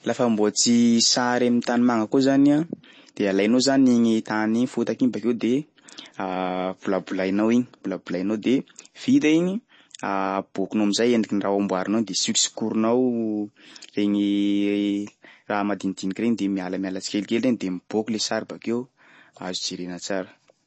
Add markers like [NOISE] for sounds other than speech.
Lafa amboatsy sary am'tanimanga koa zany iha, de alainao zany igny tany igny fotaky igny bakeo de [HESITATION] bolabolainao igny, bolabolainao de vita igny [HESITATION] aboakinao am'zay endriky ny raha ho amboarinao igny de sikosikorinao regny [HESITATION] raha madinidiniky regny de mialamiala tsikelikely regny de miboaky le sary bakeo, azo jerena tsara.